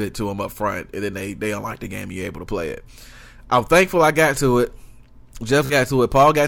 it to them up front, and then they they unlock the game. You're able to play it. I'm thankful I got to it. Jeff got to it. Paul got